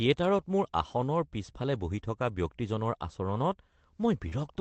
থিয়েটাৰত মোৰ আসনৰ পিছফালে বহি থকা ব্যক্তিজনৰ আচৰণত মই বিৰক্ত